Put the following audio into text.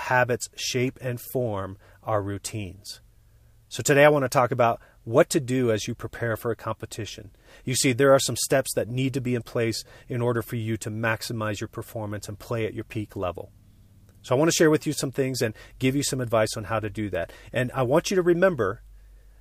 habits shape and form our routines. So, today I want to talk about what to do as you prepare for a competition. You see, there are some steps that need to be in place in order for you to maximize your performance and play at your peak level. So, I want to share with you some things and give you some advice on how to do that. And I want you to remember